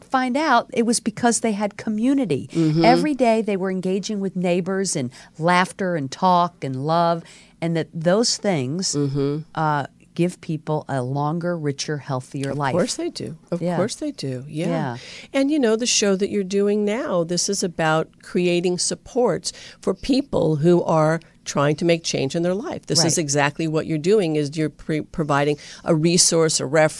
find out it was because they had community mm-hmm. Every day they were engaging with neighbors and laughter and talk and love and that those things mm-hmm. uh, give people a longer, richer, healthier life. Of course they do. Of yeah. course they do. Yeah. yeah. And you know, the show that you're doing now, this is about creating supports for people who are trying to make change in their life. This right. is exactly what you're doing is you're pre- providing a resource, a reference,